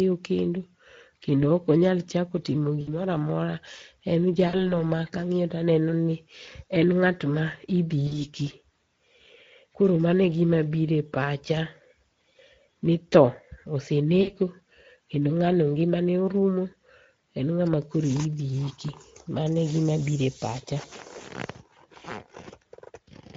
kendo ok nyal chako timo gimoro amora. En jalno ma kang'iyo to en ng'at ma idhi iki. Koro mano e gima biro e pacha ni tho osenek ngimane orumo, kendo en ng'ano ma idhi iki